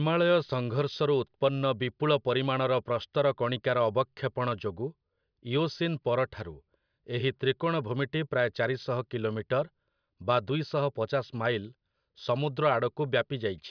ହିମାଳୟ ସଂଘର୍ଷରୁ ଉତ୍ପନ୍ନ ବିପୁଳ ପରିମାଣର ପ୍ରସ୍ତରକଣିକାର ଅବକ୍ଷେପଣ ଯୋଗୁ, ଇଓସିନ୍ ପରଠାରୁ ଏହି ତ୍ରିକୋଣଭୂମିଟି ପ୍ରାୟ ଚାରିଶହ କିଲୋମିଟର୍ ବା ଦୁଇଶହ ପଚାଶ ମାଇଲ୍ ସମୁଦ୍ର ଆଡ଼କୁ ବ୍ୟାପିଯାଇଛି